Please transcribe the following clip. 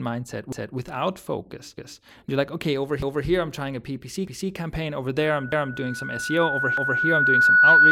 mindset without focus. You're like, okay, over here I'm trying a PPC campaign, over there I'm doing some SEO, over here I'm doing some outreach, over there I'm doing something else